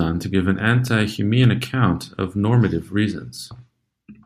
on to give an anti-Humean account of normative reasons.